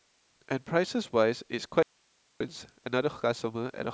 and prices wise it's quite difference another customer at a